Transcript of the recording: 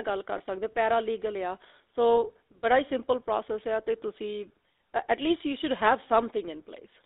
ਗੱਲ ਕਰ ਸਕਦੇ ਪੈਰਾ ਲੀਗਲ ਆ ਸੋ ਬੜਾ ਹੀ ਸਿੰਪਲ ਪ੍ਰੋਸੈਸ ਆ ਤੇ ਤੁਸੀਂ at least you should have something in place